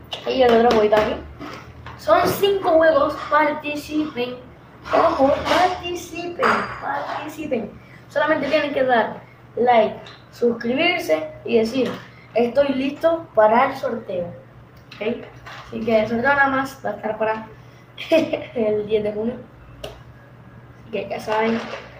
y el otro jueguito aquí. Son cinco juegos, participen. Ojo, participen, participen. Solamente tienen que dar like, suscribirse y decir, estoy listo para el sorteo. ¿Okay? Así que el sorteo nada más va a estar para el 10 de junio. Así que ya saben,